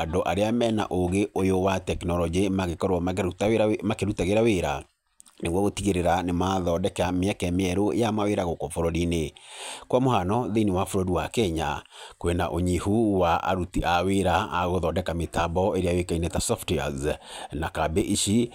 andũ arĩa me na ũũgĩ ũyũ wa tekinoronjĩ mangĩkorwo makĩrutĩragĩra wĩra nĩguo gũtigĩrĩra nĩ mathondeka mĩeke mĩerũ ya mawĩra gũkũ bũrũri-inĩ. Kwa mũhano thĩ-inĩ wa bũrũri wa Kenya, kwĩna ũnyihu wa aruti a wĩra a gũthondeka mĩtambo ĩrĩa yũĩkaine ta softwares, na kambĩ ici